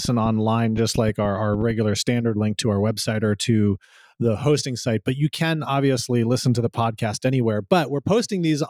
listen online, just like our, our regular standard link to our website or to the hosting site. But you can obviously listen to the podcast anywhere. But we're posting these